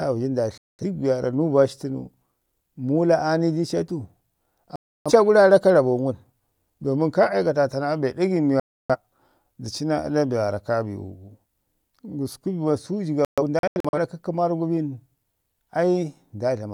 vəji nda dək be waarra nuuba ci tənu, muula aa ni di ci atu, hakwu aa raka rabo ngum, domin kaa aikatata beɗagai mi da ci naa aɗa be mi waarra ka biwu gu. Gusku mbasu jigaɓ gu nda dlama gara kə kəmarr gu bin, ai nda dlama